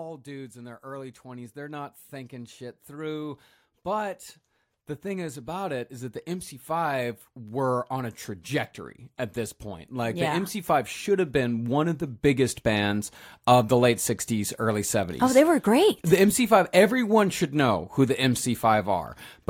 dudes in their early 20s. They're not thinking shit through, but the thing is about it is that the MC5 were on a trajectory at this point. Like yeah. the MC5 should have been one of the biggest bands of the late 60s, early 70s. Oh, they were great. The MC5, everyone should know who the MC5 are,